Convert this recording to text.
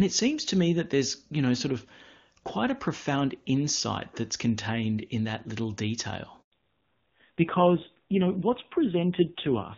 it seems to me that there's, you know, sort of quite a profound insight that's contained in that little detail. Because, you know, what's presented to